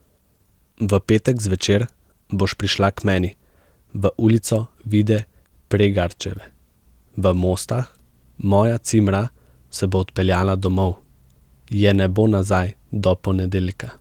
V petek zvečer boš prišla k meni, v Ulico Vide Pregarčeve v Mostah, moja cimra se bo odpeljala domov, je ne bo nazaj do ponedeljka.